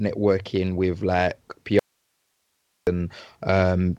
networking with like PR and um,